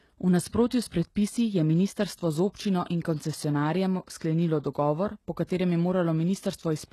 V nasprotju s predpisi je ministrstvo z občino in koncesionarjem sklenilo dogovor, po katerem je moralo ministrstvo